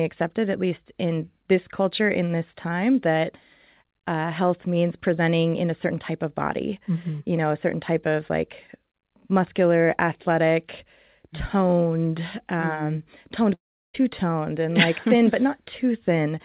accepted, at least in this culture in this time, that uh, health means presenting in a certain type of body, mm-hmm. you know, a certain type of like muscular, athletic, Mm-hmm. toned, um, mm-hmm. toned too toned, and like thin but not too thin